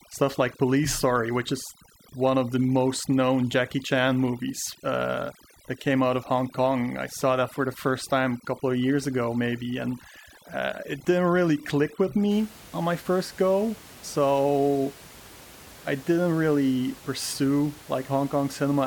stuff like Police Story, which is one of the most known Jackie Chan movies uh, that came out of Hong Kong. I saw that for the first time a couple of years ago, maybe, and uh, it didn't really click with me on my first go. So I didn't really pursue like Hong Kong cinema